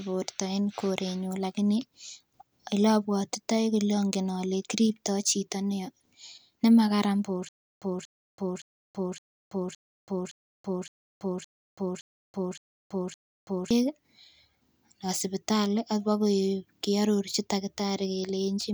borta en korenyu lakini eleabutitai kole kiripta chito nekararan borto ih anan sipitali kibagearorchi takitari keleenchi